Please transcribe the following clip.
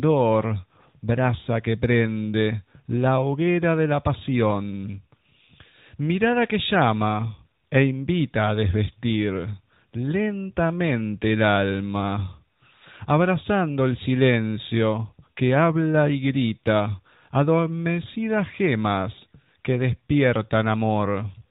brasa que prende la hoguera de la pasión. Mirada que llama e invita a desvestir lentamente el alma, abrazando el silencio que habla y grita, adormecidas gemas que despiertan amor.